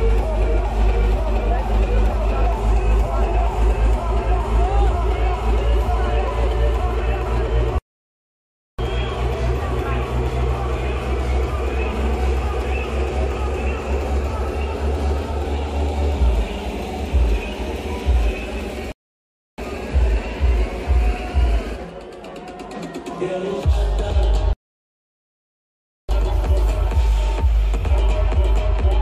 Yeah.